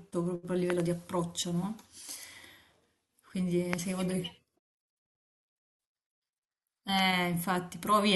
proprio a livello di approccio, no? Quindi, se io voglio- eh, infatti, provi